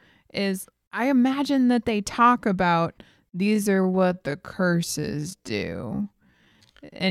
is I imagine that they talk about these are what the curses do, and